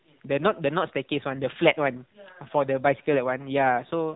the not the not staircase one the flat one for the bicycle that one yea so